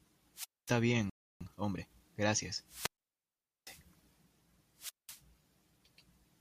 bien, hombre, gracias.